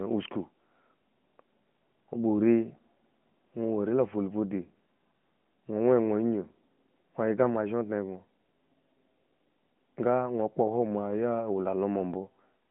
me usku mborii ŋwo are la fa lubhu di won woŋ anyu ŋwo yga moa zhen ondne gŋo nga ŋwo kpohwo moa ya wo la lo mambo